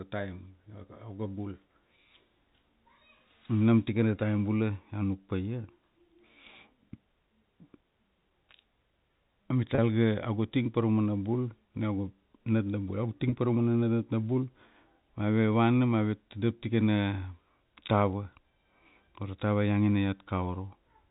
ra taim, iau ga bul. Nam tikana taim bula, iau nukpaia, amital ga, iau ga ting pa ra mana bul na iau ga natnabul. Iau ga ting pa ra mana natnatnabul mave vana ,ave tadap tikana, tava, go ra tava a ianngina iat Kaoro.